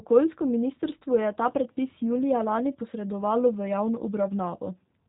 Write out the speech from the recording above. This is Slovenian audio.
Okoljsko ministrstvo je ta predpis julija lani posredovalo v javno obravnavo.